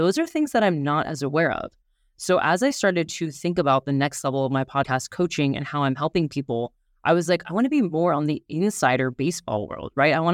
those are things that I'm not as aware of. So as I started to think about the next level of my podcast coaching and how I'm helping people, I was like, I want to be more on the insider baseball world, right? I want